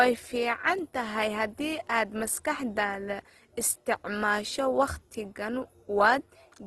Way fiican tahay haddii aad maskaxdaada isticmaasho wakhtigan waad